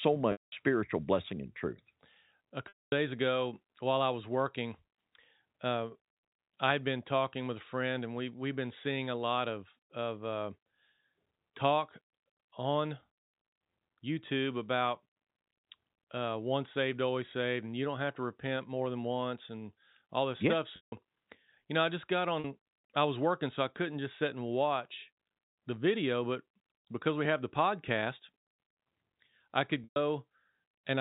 so much spiritual blessing and truth. A couple days ago, while I was working, uh, I had been talking with a friend, and we we've been seeing a lot of of uh, talk on YouTube about uh, once saved, always saved, and you don't have to repent more than once, and all this stuff. So, you know, I just got on. I was working, so I couldn't just sit and watch the video, but because we have the podcast, I could go and